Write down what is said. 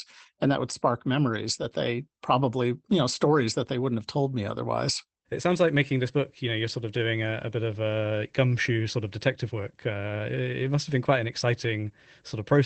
and that would spark memories that they probably, you know, stories that they wouldn't have told me otherwise. It sounds like making this book, you know, you're sort of doing a, a bit of a gumshoe sort of detective work. Uh, it, it, must have been quite an exciting sort of